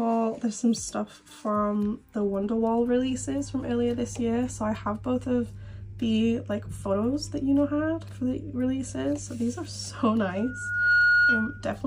all, there's some stuff from the Wonderwall releases from earlier this year. So I have both of the like photos that Yunho had for the releases. So these are so nice. I'm definitely